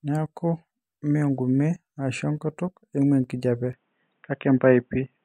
neeku ime enkume aashu enkutuk eimu enkijiape kake impaipi